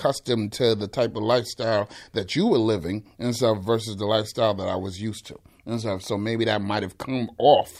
accustomed to the type of lifestyle that you were living and stuff versus the lifestyle that I was used to and stuff. So maybe that might have come off,